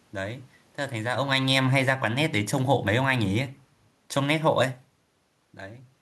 đấy thế là thành ra ông anh em hay ra quán nét để trông hộ mấy ông anh ấy trông nét hộ ấy đấy